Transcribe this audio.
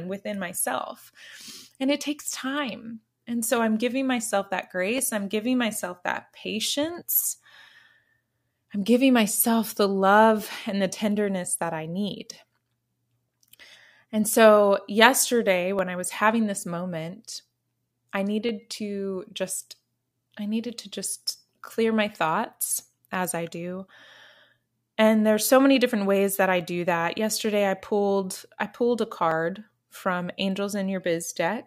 within myself. And it takes time. And so I'm giving myself that grace, I'm giving myself that patience I'm giving myself the love and the tenderness that I need. And so, yesterday, when I was having this moment, I needed to just, I needed to just clear my thoughts as I do. And there's so many different ways that I do that. Yesterday, I pulled, I pulled a card from Angels in Your Biz deck